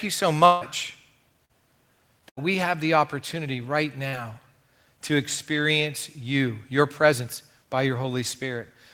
you so much that we have the opportunity right now to experience you, your presence by your Holy Spirit.